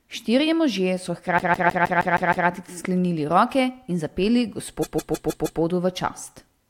Štirje možje so hkrati sklenili roke in zapeli Gospodu v čast.